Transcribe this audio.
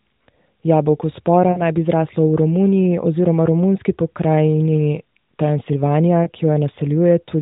Jabolko spora naj bi zraslo v Romuniji oziroma romunski pokrajini Transilvanija, ki jo naseljuje